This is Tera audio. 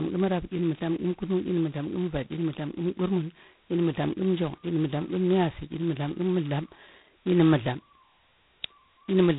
kum rap, dyin mudlam kum kunun. dyin mudlam kum vat, dyin mudlam kum kurmun, dyin mudlam kum njong, dyin mudlam kum miyasi. dyin mudlam kum mudlam. dyin mudlam. dyin